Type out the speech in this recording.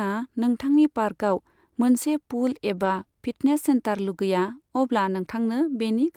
नोंथांनि पार्कआव मोनसे पुल एबा फिटनेस सेन्टार लुगैया अब्ला नोंथांनो बेनि